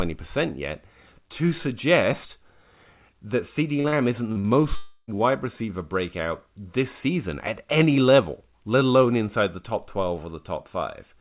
20% yet to suggest that CeeDee Lamb isn't the most wide receiver breakout this season at any level, let alone inside the top 12 or the top 5.